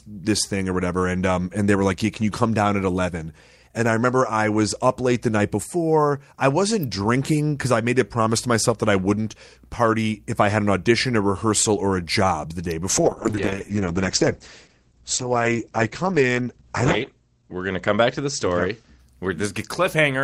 this thing or whatever, and um, and they were like, yeah, "Can you come down at 11? And I remember I was up late the night before. I wasn't drinking because I made a promise to myself that I wouldn't party if I had an audition, a rehearsal, or a job the day before or the yeah. day, you know, the next day. So I I come in. I Wait, don't. We're gonna come back to the story we're this cliffhanger